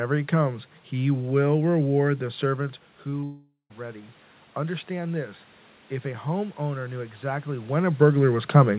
he comes, he will reward the servants who ready. Understand this if a homeowner knew exactly when a burglar was coming,